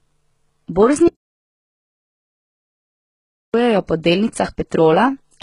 Borzni povprašujejo po delnicah Petrola,